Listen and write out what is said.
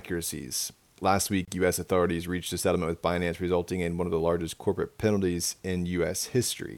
inaccuracies. Last week, U.S. authorities reached a settlement with Binance, resulting in one of the largest corporate penalties in U.S. history.